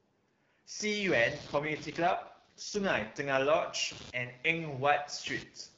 Ci Yuan Community Club Sungei Tengah Lodge and Eng Watt Streets